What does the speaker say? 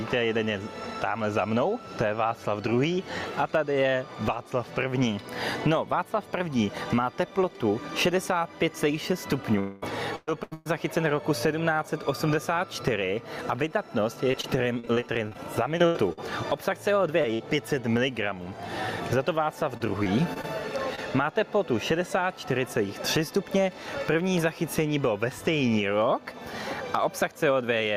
jeden je tamhle za mnou, to je Václav II. a tady je Václav I. No, Václav I. má teplotu 65,6 stupňů, byl prvně zachycen roku 1784 a vydatnost je 4 litry za minutu. Obsah CO2 je 500 mg. Za to Václav II. Má teplotu 64,3 stupně, první zachycení bylo ve stejný rok a obsah CO2 je